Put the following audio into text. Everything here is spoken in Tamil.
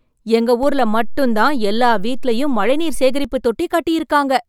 எங்க ஊர்ல மட்டும் தான் எல்லா வீட்டுலேயும் மழைநீர் சேகரிப்பு தொட்டி கட்டியிருக்காங்க!